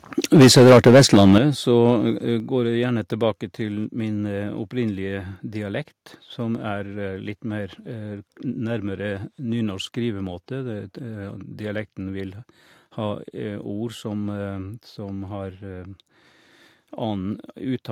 Hvis jeg drar til Vestlandet, så går jeg gjerne tilbake til min opprinnelige dialekt, som er litt mer nærmere nynorsk skrivemåte, det det og dialekten vil ha ord som som har annen uttale